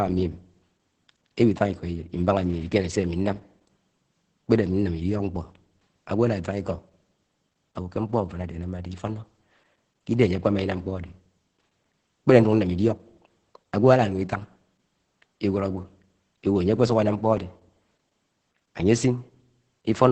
amiem, eẉi itaṇ Iko̱ Íbáhá mién ikéṇé śe. ami, nnám ḱpéde, ámi, ṇnám Iliók, ṇkṕó, ágwo álá átaṉ Ikọ awọ ké mkpọ úfán. ade áṉámá dé Ifo̱no̱. Ke Idehe anye. ape̱ṃa ina̱m ṇḱpo áde Ṉkṕedé nún ńńam iliók, ágẃo álá n̄ún. Itang agwo aẃo anye akpesuk anam. nkpo ade? ayesin, ifono